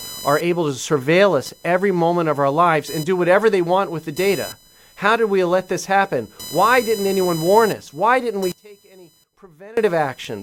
are able to surveil us every moment of our lives and do whatever they want with the data. How did we let this happen? Why didn't anyone warn us? Why didn't we take any preventative action